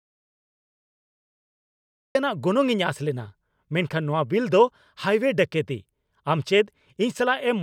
ᱡᱩᱠᱛᱤᱭᱟᱱᱟᱜ ᱜᱚᱱᱚᱝ ᱤᱧ ᱟᱥ ᱞᱮᱱᱟ, ᱢᱮᱱᱠᱷᱟᱱ ᱱᱚᱶᱟ ᱵᱤᱞ ᱫᱚ ᱦᱟᱭᱣᱭᱮ ᱰᱟᱹᱠᱟᱹᱛᱤ ! ᱟᱢ ᱪᱮᱫ ᱤᱧ ᱥᱟᱞᱟᱜ ᱮᱢ